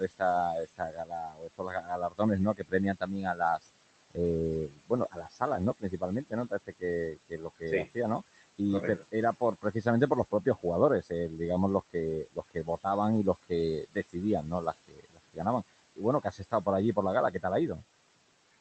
esta, esta gala, o estos galardones, ¿no? Que premian también a las, bueno, a las salas, ¿no? Principalmente, ¿no? Me parece que, que lo que hacía, ¿no? Y era por precisamente por los propios jugadores, digamos, los que los que votaban y los que decidían, ¿no? Las que, las que ganaban. Y bueno, que has estado por allí por la gala, ¿qué tal ha ido?